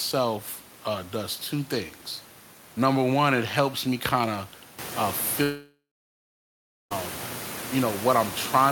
myself uh, does two things. Number one, it helps me kind of uh, filter um, you know, what I'm trying